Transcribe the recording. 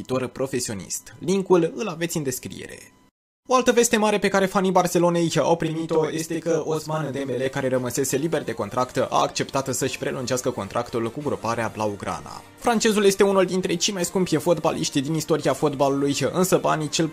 editor profesionist. Linkul îl aveți în descriere. O altă veste mare pe care fanii Barcelonei au primit-o este că Osman Dembele, care rămăsese liber de contract, a acceptat să-și prelungească contractul cu gruparea Blaugrana. Francezul este unul dintre cei mai scumpi fotbaliști din istoria fotbalului, însă banii cel